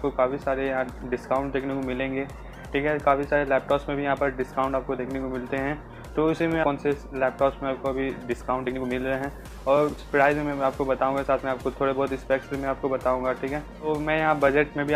आपको काफ़ी सारे यहाँ डिस्काउंट देखने को मिलेंगे ठीक है काफ़ी सारे लैपटॉप्स में भी यहाँ पर डिस्काउंट आपको देखने को मिलते हैं तो इसी में कौन से लैपटॉप्स में आपको अभी डिस्काउंट देखने को मिल रहे हैं और प्राइस में मैं आपको बताऊंगा साथ में आपको थोड़े बहुत स्पेक्स भी मैं आपको बताऊंगा ठीक है तो मैं यहाँ बजट में भी